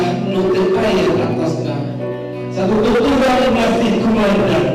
nutir kaya atasnya Satu tuturan masih kumandang